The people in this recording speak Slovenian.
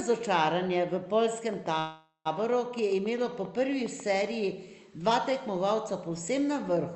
razočaranje v poljskem taboru, ki je imelo po prvi seriji dva tekmovalca povsem na vrhu.